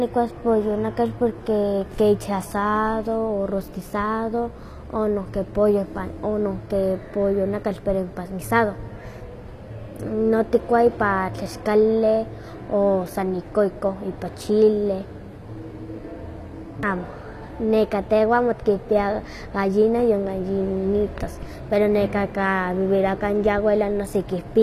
nikuas pollonakatl porque ke ich asado o rostizado o nohki pollo pa pollo nakatl pero empanizado, no tikua ipa tlaxkali o san ihko ihko ipan chile, amo tehwa amo tikinpia gallina yon gallinitas, pero neka kan nivivirowa kan ya awela no sí kinpiah.